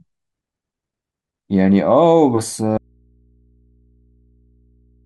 يعني اه بس مشكلته